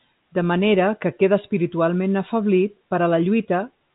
De manera que queda espiritualment afeblit per a la lluita